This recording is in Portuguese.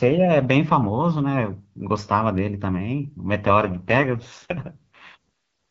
Seiya é bem famoso, né? Eu gostava dele também, o Meteoro de Pegasus.